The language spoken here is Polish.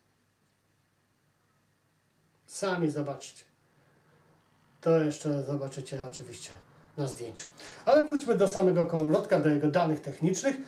Sami zobaczcie. To jeszcze zobaczycie oczywiście na zdjęciu. Ale wróćmy do samego kołowrotka, do jego danych technicznych.